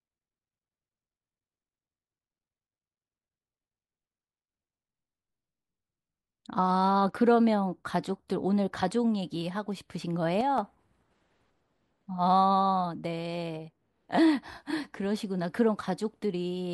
아, 그러면 가족들, 오늘 가족 얘기 하고 싶으신 거예요? 아, 네. 그러시구나. 그런 가족들이